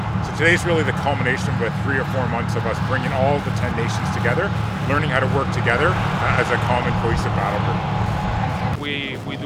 So today's really the culmination with three or four months of us bringing all the 10 nations together, learning how to work together uh, as a common cohesive battle group. We, we do